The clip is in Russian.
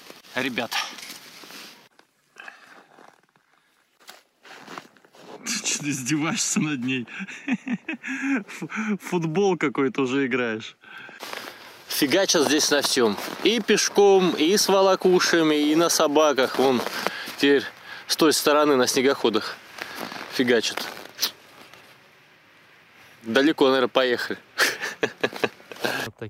Ребята. вечно издеваешься над ней. Футбол какой-то уже играешь. Фигачат здесь на всем. И пешком, и с волокушами, и на собаках. Вон теперь с той стороны на снегоходах фигачат. Далеко, наверное, поехали. Вот